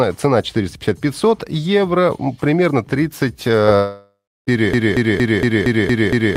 цена 450-500 евро, примерно 30-34 э, вот